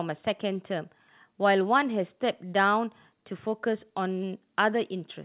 a second term while one has stepped down to focus on other interests